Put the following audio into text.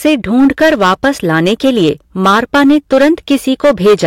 ढ़ूंढकर वापस लाने के लिए मारपा ने तुरंत किसी को भेजा।